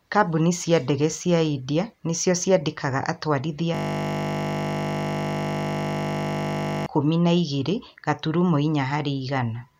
Kambũni cia ndege cia India nĩcio ciandĩkaga atwarithia ikũmi na igere gaturumo inya harĩ igana.